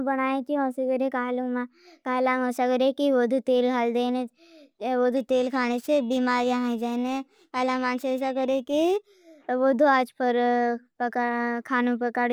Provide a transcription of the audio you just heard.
खानों जिओस सगरे कहलूमा। कहलंग वसागे कि वडु तेल काला ले। वडु तेल खाने से बिमार्य है जाने। आज पर फकाडा खानवन फकाड।